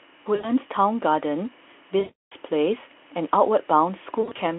Woodlands Town Garden Place and Outward Bound School Camp